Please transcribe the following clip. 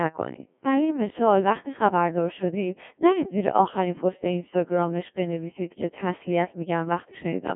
نکنید. برای مثال وقتی خبردار شدید نرید زیر آخرین پست اینستاگرامش بنویسید که تسلیت میگم وقتی شنیدم